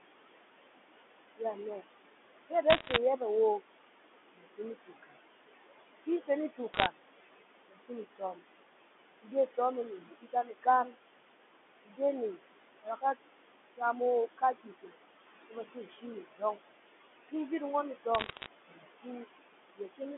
Yɛ anɛ? Ke a da se yɛɛt awo, i da tse nitu kan. Ki i tse nitu kan, ba shim itsɔm, ide itsɔm e ne, i di ki shan ikan, ide ne ba da ka- ra mo kaaki kyɛng, fɛ ba tsin shim e zɔng. Ki vit ngɔn ni tsɔm, i da ku, i da kyem i